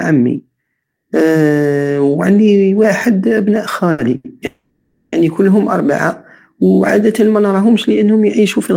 عمي وعندي واحد بن خالي يعني كلهم اربعة وعادتا مانراهمش لانهم يعيشو في